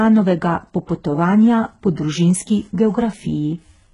Jadranovega popotovanja po družinski geografiji.